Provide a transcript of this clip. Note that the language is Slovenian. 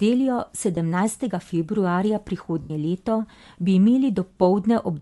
nedeljo, sedemnajstega februarja prihodnje leto, bi imeli dopoldne ob